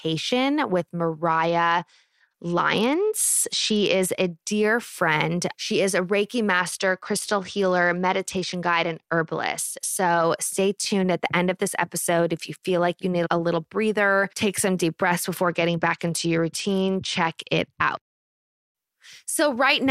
meditation with Mariah Lyons. She is a dear friend. She is a Reiki master, crystal healer, meditation guide, and herbalist. So stay tuned at the end of this episode. If you feel like you need a little breather, take some deep breaths before getting back into your routine, check it out. So, right